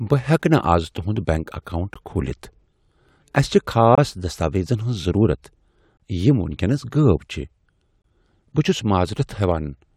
بہٕ ہیٚکہٕ نہٕ از تُہند بینک اکاونٹ کھولِتھ۔ اسہِ چِھ خاص دستاویزن ہنٛز ضرورت یِم ونکینس غٲب چھ۔ بہٕ چُھس معذرت ہیٚوان